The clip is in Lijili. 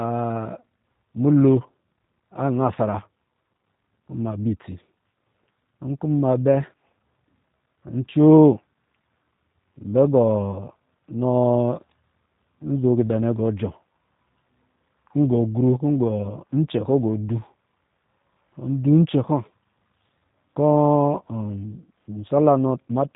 mulo, anasara kɔ̄ uma bɛ itsi nkɔ̄ nma bɛ ncoo nbɛ gɔ nɔ nzo kida nna gɔɔ jɔɔ kɔ̄ gɔ gru kɔ̄ icɛ kɔ̄ gɔ du, n du ncɛ kɔ̄ kɔ̄ n sala nɔ tumato